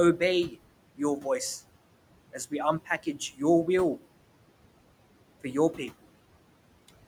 obey your voice as we unpackage your will for your people.